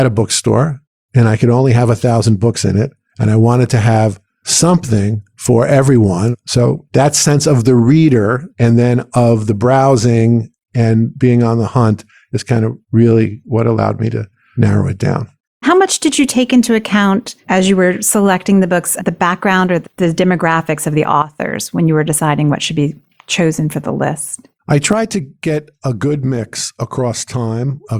a bookstore and I could only have a thousand books in it? And I wanted to have something for everyone. So that sense of the reader and then of the browsing and being on the hunt is kind of really what allowed me to narrow it down. How much did you take into account as you were selecting the books, the background or the demographics of the authors when you were deciding what should be chosen for the list? I tried to get a good mix across time,